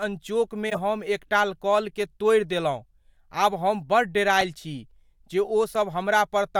अनचोकमे हम एकटा कलकेँ तोड़ि देलहुँ, आब हम बड़ डेरायल छी जे ओ सब हमरा पर